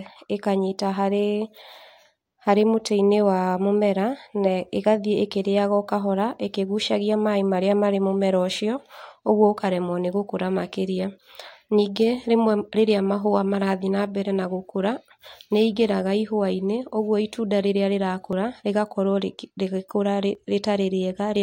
ĩkanyita harĩ mũtĩ-inĩ wa mũmera, ĩgathiĩ ĩkĩrĩaga o kahora, ĩkĩgucagia maaĩ marĩa marĩ mũmera ũcio, ũguo ũkaremwo nĩ gũkũra makĩria. Ningĩ, rĩmwe rĩrĩa mahũa marathiĩ na mbere na gũkũra, nĩingĩraga ihũa-inĩ, ũguo itunda rĩrĩa rĩrakũra, rĩgakorwo rĩgĩkũra rĩtarĩ rĩega